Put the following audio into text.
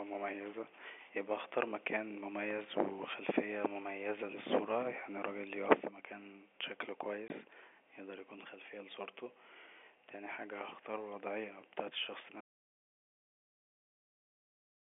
مميزه يبقي اختار مكان مميز وخلفيه مميزه للصورة يعني الراجل يقف في مكان شكله كويس يقدر يكون خلفية لصورته, تاني حاجه هختار وضعية بتاعة الشخص